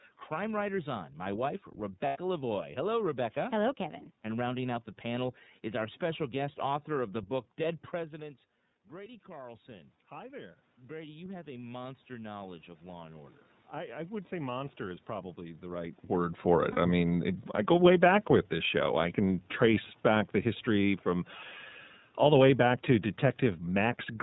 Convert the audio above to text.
Crime Writers On, my wife, Rebecca Lavoie. Hello, Rebecca. Hello, Kevin. And rounding out the panel is our special guest author of the book Dead Presidents, Brady Carlson. Hi there. Brady, you have a monster knowledge of law and order. I, I, would say monster is probably the right word for it. I mean, it, I go way back with this show. I can trace back the history from all the way back to Detective Max